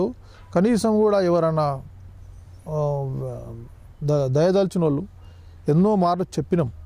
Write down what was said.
కనీసం కూడా ఎవరన్నా ద దయదలిచిన వాళ్ళు ఎన్నో మార్లు చెప్పినాం